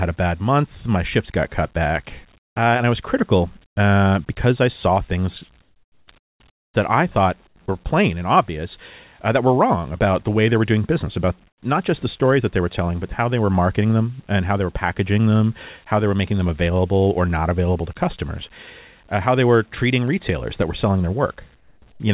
had a bad month, my shifts got cut back. Uh, and I was critical uh, because I saw things that I thought were plain and obvious uh, that were wrong about the way they were doing business, about not just the stories that they were telling, but how they were marketing them and how they were packaging them, how they were making them available or not available to customers, uh, how they were treating retailers that were selling their work, you